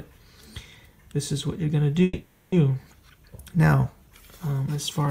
it this is what you're gonna do now um, as far